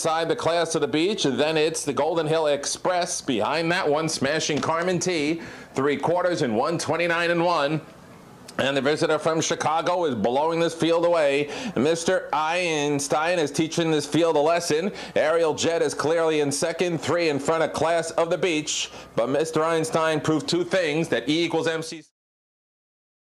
inside, the Class of the Beach. Then it's the Golden Hill Express. Behind that one, smashing Carmen T three quarters and 129 and one. And the visitor from Chicago is blowing this field away. Mr. Einstein is teaching this field a lesson. Ariel Jet is clearly in second, three in front of Class of the Beach. But Mr. Einstein proved two things, that E equals MC squared, and he's much